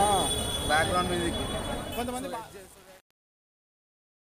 music కొంతమంది అనిపించింది